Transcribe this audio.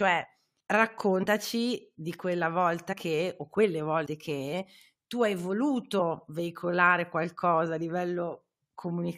cioè raccontaci di quella volta che, o quelle volte che, tu hai voluto veicolare qualcosa a livello